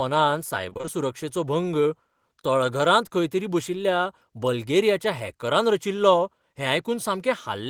फोनांत सायबर सुरक्षेचो भंग तळघरांत खंय तरी बशिल्ल्या बल्गेरियाच्या हॅकरान रचिल्लो हें आयकून सामकें हाल्लें